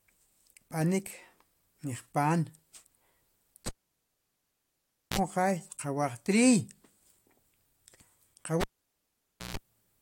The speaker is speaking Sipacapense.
kb'anik nk'aj pan jun jay qawaj triy qawaj